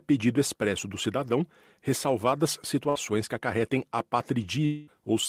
pedido expresso do cidadão, ressalvadas situações que acarretem apatridia, ou